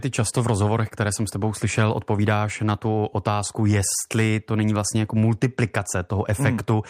ty často v rozhovorech, které jsem s tebou slyšel, odpovídáš na tu otázku, jestli to není vlastně jako multiplikace toho hmm. efektu mm.